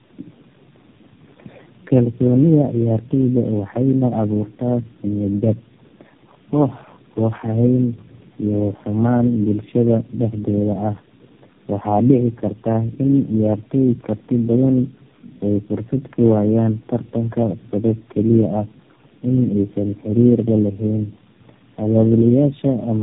kalsoonida ciyaartoyda, waxayna abuurtaa niyad jab, koox kooxayn iyo xumaan bulshada dhexdeeda ah. Waxaa dhici karta in ciyaartoy karti badan ay fursad ka waayaan tartanka sabab kaliya ah in aysan xiriir la lahayn abaabulayaasha ama